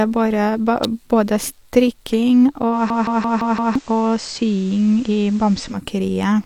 er bare ba både strikking og og sying i bamsemakeriet.